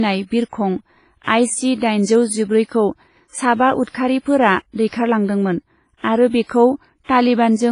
फैनाय बिरखं आईसी दाइनजौ जिब्रैखौ साबा उदखारिफोरा दैखारलांदोंमोन आरो बेखौ तालिबानजों